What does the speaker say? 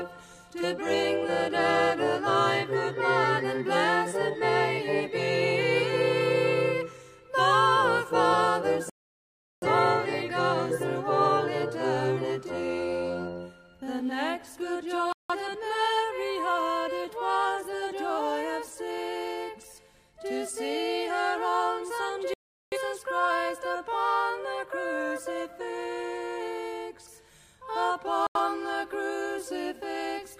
To bring the dead alive, good man and blessed may he be. Thou, Father, Holy Ghost, through all eternity. The next good joy that crucifix, upon the crucifix,